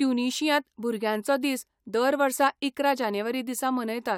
ट्युनिशियांत भुरग्यांचो दीस दर वर्सा इकरा जानेवारी दिसा मनयतात.